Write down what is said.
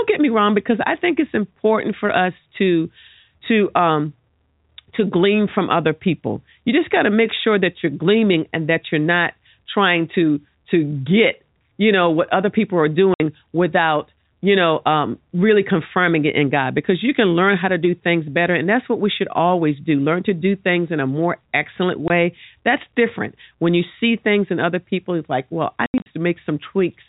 get me wrong, because I think it's important for us to to um to glean from other people. You just got to make sure that you're gleaming and that you're not trying to to get you know what other people are doing without you know, um, really confirming it in God because you can learn how to do things better. And that's what we should always do learn to do things in a more excellent way. That's different. When you see things in other people, it's like, well, I need to make some tweaks,